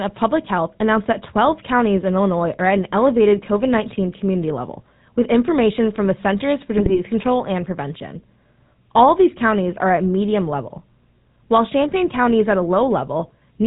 of Public Health announced that 12 counties in Illinois are at an elevated COVID 19 community level, with information from the Centers for Disease Control and Prevention. All these counties are at medium level. While Champaign County is at a low level,